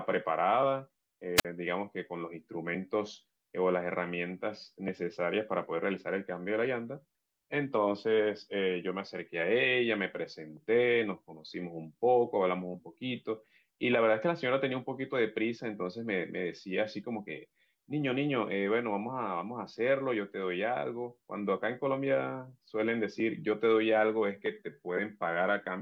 preparada, eh, digamos que con los instrumentos eh, o las herramientas necesarias para poder realizar el cambio de la llanta. Entonces eh, yo me acerqué a ella, me presenté, nos conocimos un poco, hablamos un poquito. Y la verdad es que la señora tenía un poquito de prisa, entonces me, me decía así como que, niño, niño, eh, bueno, vamos a, vamos a hacerlo, yo te doy algo. Cuando acá en Colombia suelen decir, yo te doy algo, es que te pueden pagar a cambio